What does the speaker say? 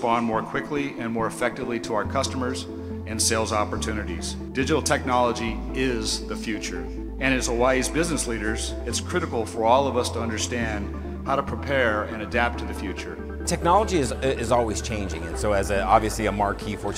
respond more quickly and more effectively to our customers and sales opportunities. Digital technology is the future. And as Hawaii's business leaders, it's critical for all of us to understand how to prepare and adapt to the future. Technology is, is always changing, and so as a, obviously a marquee Fortune